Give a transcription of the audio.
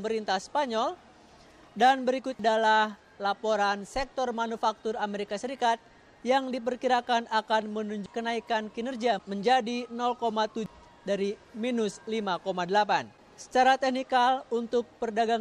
pemerintah Spanyol dan berikutnya adalah laporan sektor manufaktur Amerika Serikat yang diperkirakan akan menunjukkan kenaikan kinerja menjadi 0,7 dari minus 5,8. Secara teknikal untuk perdagangan